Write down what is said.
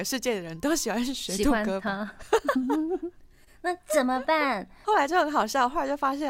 个世界的人都喜欢雪兔哥 那怎么办？后来就很好笑，后来就发现，